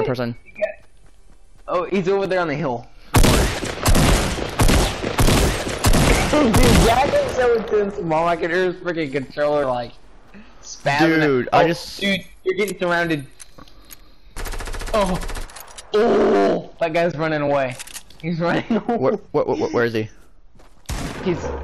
person? Oh, he's over there on the hill. Dude, Jack is so intense. Mom, I can hear his freaking controller like spamming. Dude, oh, I just. Dude, you're getting surrounded. Oh, oh, that guy's running away. He's running away. Where, where, where, where is he? He's